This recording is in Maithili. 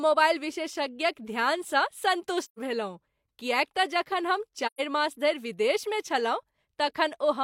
ऑटोमोबाइल विशेषज्ञक ध्यानसँ सन्तुष्ट भेलहुँ किएक तँ जखन हम चारि मास धरि विदेशमे छलहुँ तखन ओ